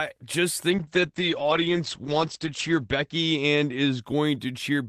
I just think that the audience wants to cheer Becky and is going to cheer